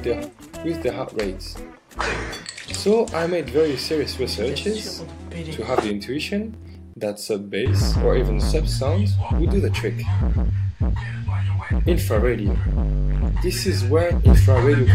the, with the heart rate. So I made very serious researches to have the intuition that sub bass or even sub sound would do the trick. Infraradio. This is where infraradio